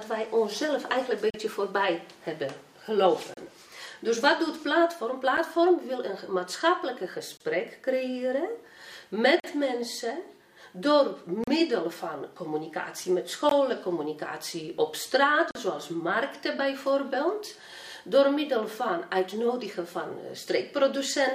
wij onszelf eigenlijk een beetje voorbij hebben gelopen. Dus wat doet platform? Platform wil een maatschappelijke gesprek creëren met mensen door middel van communicatie met scholen, communicatie op straat, zoals markten bijvoorbeeld door middel van uitnodigen van eh, streekproducenten